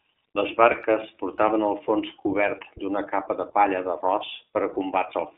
Les barques portaven el fons cobert d'una capa de palla d'arròs per a combatre el